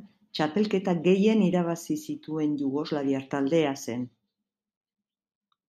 txapelketa gehien irabazi zituen jugoslaviar taldea zen.